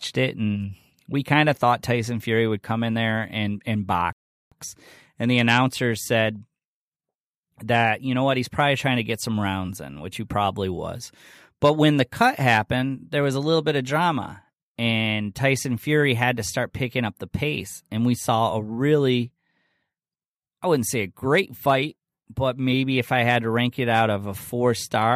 it and we kind of thought tyson fury would come in there and and box and the announcer said that you know what he's probably trying to get some rounds in, which he probably was. But when the cut happened, there was a little bit of drama, and Tyson Fury had to start picking up the pace, and we saw a really, I wouldn't say a great fight, but maybe if I had to rank it out of a four star,